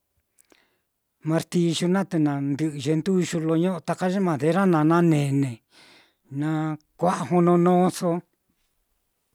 Martiyu naá te na ndɨꞌɨ ye nduyu lo ño'o ye madera naá na nene naku'a na jononoso.